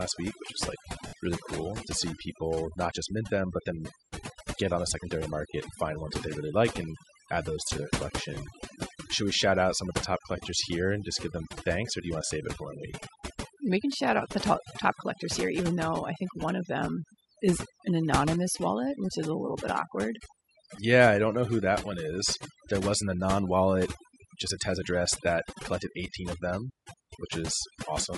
last week, which was like really cool to see people not just mint them, but then get on the secondary market and find ones that they really like and add those to their collection. Should we shout out some of the top collectors here and just give them thanks, or do you want to save it for when we? We can shout out the top top collectors here, even though I think one of them is an anonymous wallet, which is a little bit awkward. Yeah, I don't know who that one is. There was an anon wallet just a TES address that collected 18 of them, which is awesome.